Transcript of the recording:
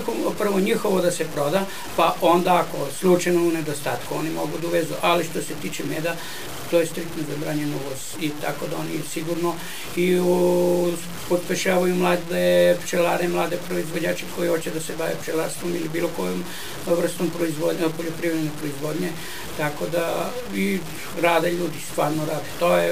prvo, prvo njihovo da se proda, pa onda ako slučajno u nedostatku oni mogu da uvezu, ali što se tiče meda, to je striktno zabranjen uvoz i tako da oni sigurno i o, mlade pčelare, mlade proizvođače koji hoće da se bave pčelarstvom ili bilo kojom vrstom proizvodnje, poljoprivredne proizvodnje, tako da i rade ljudi, stvarno rade. To je